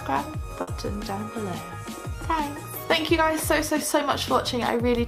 button down below. Thanks! Thank you guys so, so, so much for watching. I really